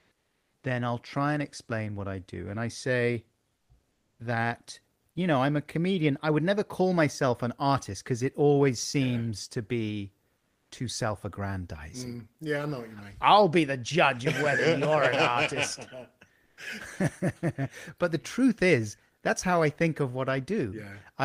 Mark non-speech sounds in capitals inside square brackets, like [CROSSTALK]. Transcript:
then I'll try and explain what I do. And I say that, you know, I'm a comedian. I would never call myself an artist because it always seems yeah. to be too self aggrandizing. Mm, yeah, I know what you mean. I'll be the judge of whether [LAUGHS] you're an artist. [LAUGHS] [LAUGHS] but the truth is, that's how I think of what I do. Yeah.